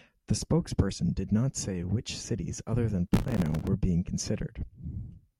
The spokesperson did not say which cities other than Plano were being considered.